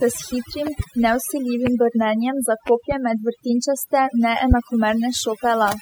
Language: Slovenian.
se s hitrim, nevsiljivim brnenjem zakoplje med vrtinčaste, neenakomerne šope las.